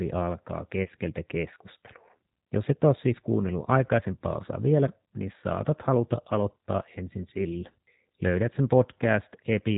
alkaa keskeltä keskustelua. Jos et ole siis kuunnellut aikaisempaa osaa vielä, niin saatat haluta aloittaa ensin sillä. Löydät sen podcast-episodilistalta